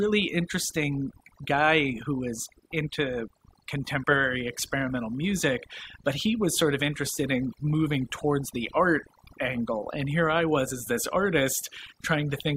really interesting guy who was into contemporary experimental music, but he was sort of interested in moving towards the art angle. And here I was as this artist trying to think